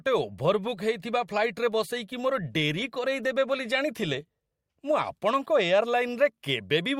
ଗୋଟେ ଓଭରବୁକ୍ ହେଇଥିବା ଫ୍ଲାଇଟ୍‌ରେ ବସେଇକି ମୋର ଡେରି କରେଇଦେବେ ବୋଲି ଜାଣିଥିଲେ, ମୁଁ ଆପଣଙ୍କ ଏୟାରଲାଇନ୍‌ରେ କେବେ ବି